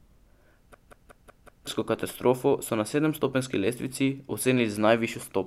jedrsko katastrofo so na sedemstopenjski lestvici ocenili z najvišjo